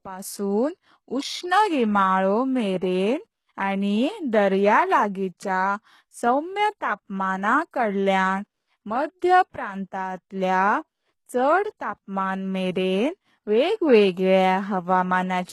गीमापासून उष्ण गीमाळो मरेन आनी दर्या लागिच्या सौम्य तापमान कडल्यान मध्य प्रांतातल्या चड तापमानमरेन वेगवेगळ्या हावामानाची